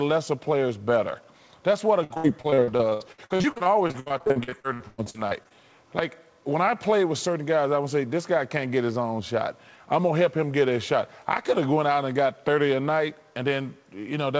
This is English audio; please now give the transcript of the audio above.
lesser players better. That's what a great player does. Because you can always go out there and get 30 points a night. Like, when I play with certain guys, I would say, this guy can't get his own shot. I'm going to help him get his shot. I could have gone out and got 30 a night, and then, you know, that's